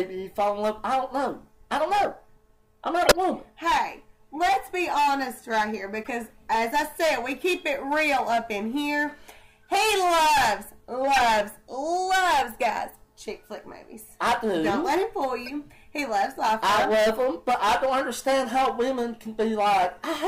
baby, fall in love. I don't know. I don't know. I'm not a woman. Hey, let's be honest right here because, as I said, we keep it real up in here. He loves, loves, loves guys chick flick movies. I do. Don't let him fool you. He loves life. I love them, but I don't understand how women can be like, I